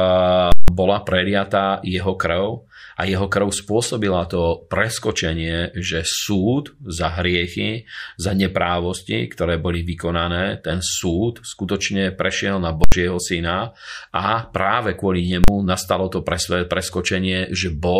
bola preliatá jeho krv a jeho krv spôsobila to preskočenie, že súd za hriechy, za neprávosti, ktoré boli vykonané, ten súd skutočne prešiel na Božieho syna a práve kvôli nemu nastalo to preskočenie, že Boh